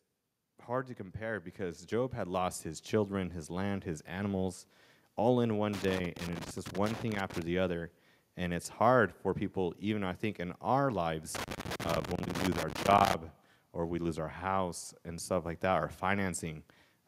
hard to compare because Job had lost his children, his land, his animals, all in one day and it's just one thing after the other and it's hard for people even i think in our lives uh, when we lose our job or we lose our house and stuff like that or financing